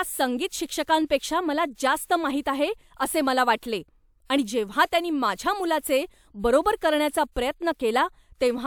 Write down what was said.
संगीत शिक्षकांपेक्षा मला जास्त माहीत आहे असे मला वाटले आणि जेव्हा त्यांनी माझ्या मुलाचे बरोबर करण्याचा प्रयत्न केला तेव्हा